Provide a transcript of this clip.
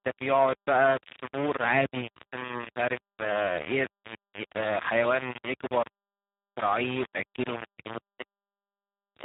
بيقعد بقى بالشهور عادي عشان مش عارف آه، ي- ي- آه، حيوان يكبر وتراعيه وتأكله ممكن يموت منه